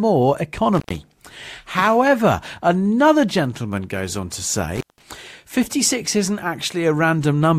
more economy. However, another gentleman goes on to say 56 isn't actually a random number